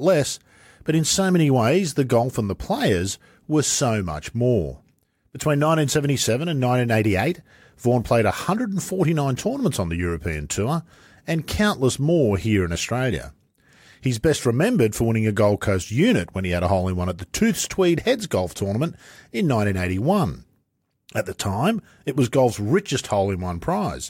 less, but in so many ways, the golf and the players were so much more. Between 1977 and 1988, Vaughan played 149 tournaments on the European Tour and countless more here in Australia. He's best remembered for winning a Gold Coast unit when he had a hole in one at the Tooths Tweed Heads Golf Tournament in 1981. At the time, it was golf's richest hole in one prize,